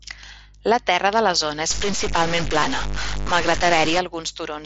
La terra de la zona és principalment plana, malgrat haver-hi alguns turons